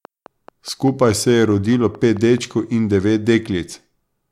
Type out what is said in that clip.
Skupaj se je rodilo pet dečkov in devet deklic.